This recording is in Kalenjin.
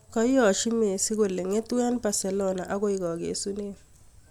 ka iyo-os mesi kole ngetu en Barcelona agoi kagesuneet